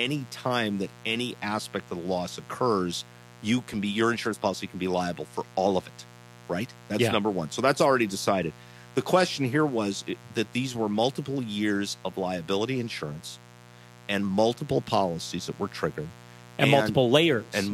any time that any aspect of the loss occurs – you can be your insurance policy can be liable for all of it right that's yeah. number one so that's already decided the question here was eh, that these were multiple years of liability insurance and multiple policies that were triggered and, and, multiple layers and